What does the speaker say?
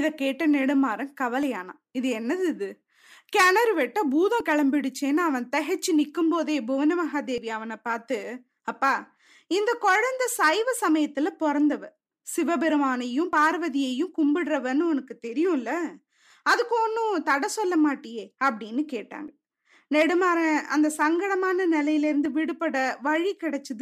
இதை கேட்ட நெடுமாறன் கவலையானான் இது என்னது இது கிணறு வெட்ட பூதம் கிளம்பிடுச்சேன்னு அவன் தகைச்சு நிற்கும் போதே புவன மகாதேவி அவனை பார்த்து அப்பா இந்த குழந்தை சைவ சமயத்துல பிறந்தவ சிவபெருமானையும் பார்வதியையும் கும்பிடுறவன்னு உனக்கு தெரியும்ல அதுக்கு ஒன்றும் தடை சொல்ல மாட்டியே அப்படின்னு கேட்டாங்க நெடுமாற அந்த சங்கடமான நிலையிலிருந்து விடுபட வழி கிடைச்சதுன்னு